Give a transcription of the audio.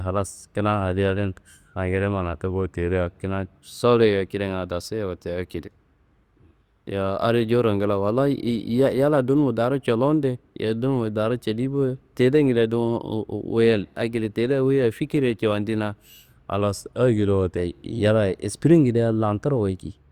halas kina haliye adin angede manatu bo. Teleya kina soluye kidanga dasuye wote akedi. Yowo adi jowuro ngla, Wallayi y- ya- yalla dunumo daro colunude? Yeyi duno daro celi bo. Telengedea dun wu- wu- wuyen akido teleya wuyeia fikirriye cawandina. Halas akedo wote, yallayi espiringedea lanturo walci,